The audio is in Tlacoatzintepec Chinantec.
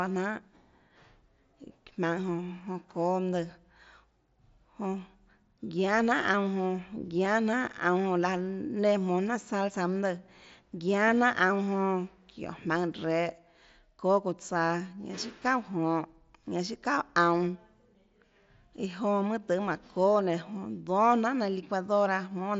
baâ jnanhà jmaønhå jonã jonã çóâ mønâ lùã jonã guianê jnanhà aunå jonã guianê jnanhà aunå jonã lahâ laã nenã jmónâ jnanhà salsa mønâ lùã guianê jnanhà aunå jonã çiónhå jmaønhå rehå çóâ çounã tsaå chiâ çauà jonhå ñanã chiâ çauà aunå iå jonã mønâ tøhê mánhå çóâ nénå dónâ jnanhà nainhå licuadora jmónâ